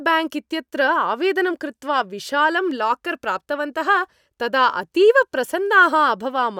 इत्यत्र आवेदनं कृत्वा विशालं लाकर् प्राप्तवन्तः, तदा अतीव प्रसन्नाः अभवाम।